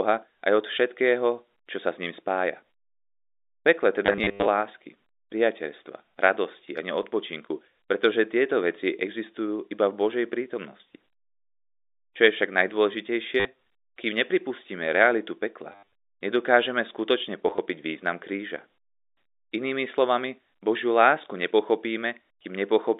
Boha aj od všetkého, čo sa s ním spája. Pekle teda nie je to lásky, priateľstva, radosti ani odpočinku, pretože tieto veci existujú iba v Božej prítomnosti. Čo je však najdôležitejšie, kým nepripustíme realitu pekla, nedokážeme skutočne pochopiť význam kríža. Inými slovami, Božiu lásku nepochopíme, kým nepochopíme